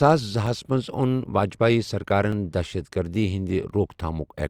زٕساس زٕ ہس منٛز اوٚن واجپای سرکارن دہشت گردی ہِنٛدِ روکتھامُک